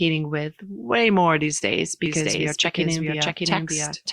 with way more these days because we are checking in via text